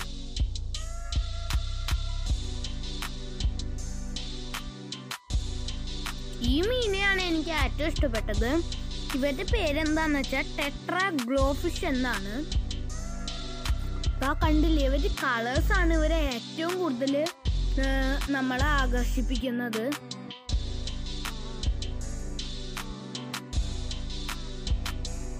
ഈ മീനെയാണ് എനിക്ക് ഏറ്റവും ഇഷ്ടപ്പെട്ടത് ഇവരുടെ പേരെന്താന്ന് വെച്ചാൽ ടെട്രാ ഗ്ലോഫിഷ് എന്നാണ് കണ്ടില്ലേ ഇവര് കളേഴ്സാണ് ഇവരെ ഏറ്റവും കൂടുതൽ നമ്മളെ ആകർഷിപ്പിക്കുന്നത്